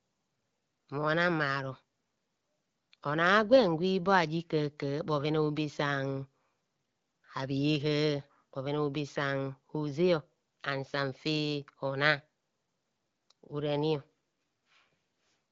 mona mmaro onor a' gwen gwi bo aji ekaka bhoven a'obe san a'bhe har bhoven a'obe san hozeo an san fe honar oranio.